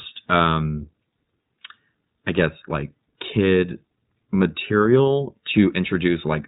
um I guess like kid material to introduce like